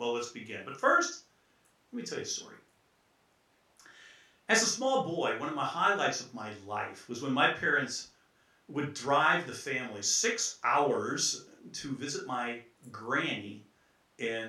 Well, let's begin. But first, let me tell you a story. As a small boy, one of my highlights of my life was when my parents would drive the family six hours to visit my granny in